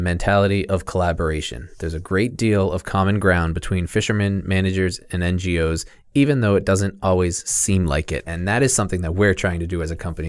mentality of collaboration. There's a great deal of common ground between fishermen, managers, and NGOs, even though it doesn't always seem like it. And that is something that we're trying to do as a company